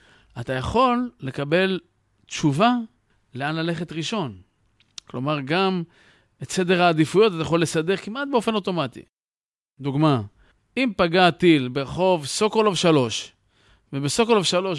אתה יכול לקבל תשובה לאן ללכת ראשון. כלומר, גם את סדר העדיפויות אתה יכול לסדר כמעט באופן אוטומטי. דוגמה, אם פגע הטיל ברחוב סוקולוב 3, ובסוקולוב 3